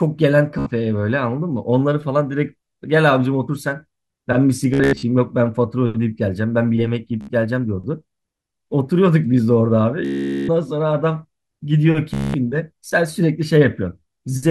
çok gelen kafeye böyle anladın mı? Onları falan direkt gel abicim otur sen. Ben bir sigara içeyim. Yok ben fatura ödeyip geleceğim. Ben bir yemek yiyip geleceğim diyordu. Oturuyorduk biz de orada abi. ondan sonra adam gidiyor keyfinde. Sen sürekli şey yapıyorsun.